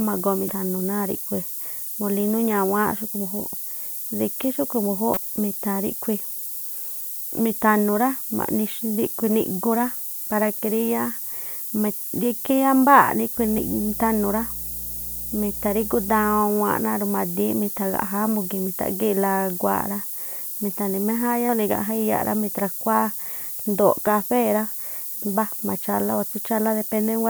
ma̱go̱o̱ mi̱tha̱nu̱ náa̱ ríꞌkhui̱ molinú ñawáánꞌ xúꞌkhu̱ mbu̱júúꞌ, de ikhí xúꞌkhu̱ mbu̱júúꞌ mitha̱ ríꞌkhu̱, mi̱tha̱nu̱ rá maꞌni xn ríꞌkhu̱ niguꞌ rá para que rí yáá, rikhí yámbáa̱ꞌ nithanu̱ rá, mitha̱rígu dawaanꞌ náa̱ rumadííꞌ mi̱tha̱gaꞌjáá mugi̱i̱n, mitha̱ꞌgíi̱ꞌla aguaaꞌ rá, mithani méjáánꞌ yáá ríndoo̱ nigaꞌjá iyaꞌ rá, mi̱thra̱kuáá jndo̱o̱ kafé rá mbá ajma̱ chálá o̱ atsup chálá dependede má